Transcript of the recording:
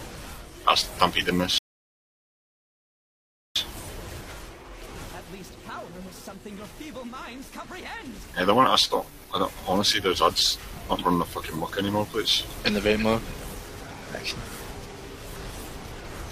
I'll stampede in this is something your feeble minds comprehend. Yeah, they want us to. I don't honestly those ads not running the fucking muck anymore, please. In the vein mode. Action.